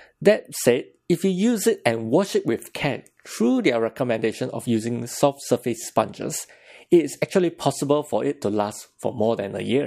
That said, if you use it and wash it with care through their recommendation of using soft surface sponges, it is actually possible for it to last for more than a year.